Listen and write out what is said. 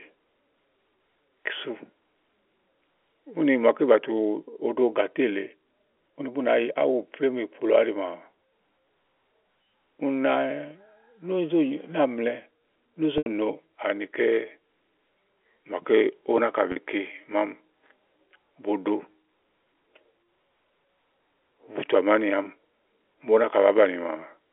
kíni sú. úni màaké bàa tu oɖo gàté lèe úni bú nàá yì áwu plémú yì kplɔɔà áɖi màa, úni ná ú nó zò li náàmlɛ nó zò no anikɛ́ màaké ówo náka bèé ke mámiì bòo ɖo. Bubutu àmánì àámi àam bòo ówo náka bàá banìi maa